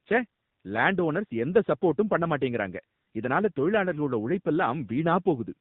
ச்சே! Land owners எந்த சப்போர்டும் பண்ண மாட்டேங்கறாங்க, இதனால தொழிலாளர்களோட உழைப்பெல்லாம் வீணாப் போகுது